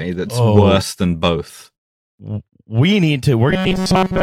that's oh. worse than both. We need to. We're gonna need to talk